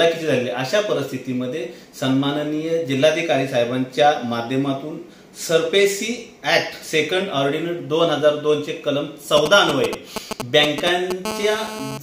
हलाखीची झाली अशा परिस्थितीमध्ये सन्माननीय जिल्हाधिकारी साहेबांच्या माध्यमातून सरपेसी ऍक्ट सेकंड ऑर्डिनन्स दोन हजार दोनचे कलम चौदा अन्वये बँकांच्या